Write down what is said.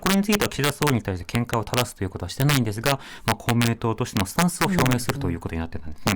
これについては岸田総理に対して見解を正すということはしてないんですが、まあ、公明党としてのスタンスを表明するということになってたんですね、う